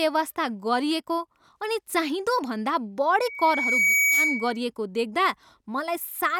बेवास्ता गरिएको अनि चाहिँदोभन्दा बढी करहरू भुक्तान गरिएको देख्दा मलाई सारै